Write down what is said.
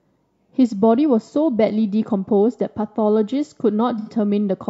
his body was so badly decomposed that pathologists could not determine the cause